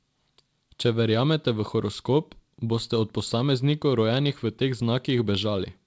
Če verjamete v horoskop, boste od posameznikov, rojenih v teh znakih, bežali.